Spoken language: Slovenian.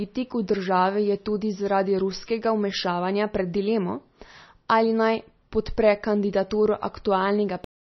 politik v državi je tudi zaradi ruskega vmešavanja pred dilemo, ali naj podpre kandidaturo aktualnega